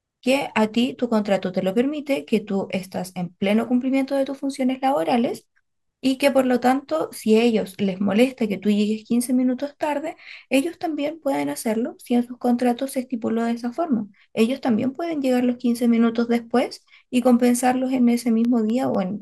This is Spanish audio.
que a ti tu contrato te lo permite, que tú estás en pleno cumplimiento de tus funciones laborales y que por lo tanto, si a ellos les molesta que tú llegues 15 minutos tarde, ellos también pueden hacerlo si en sus contratos se estipuló de esa forma. Ellos también pueden llegar los 15 minutos después y compensarlos en ese mismo día o en,